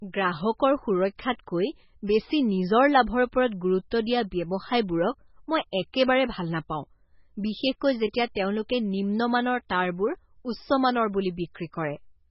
গ্ৰাহকৰ সুৰক্ষাতকৈ বেছি নিজৰ লাভৰ ওপৰত গুৰুত্ব দিয়া ব্যৱসায়বোৰক মই একেবাৰে ভাল নাপাওঁ বিশেষকৈ যেতিয়া তেওঁলোকে নিম্নমানৰ তাঁৰবোৰ উচ্চ মানৰ বুলি বিক্ৰী কৰে।